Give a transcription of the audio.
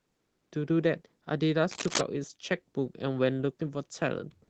to do that Adidas took out its chequebook and went looking for talent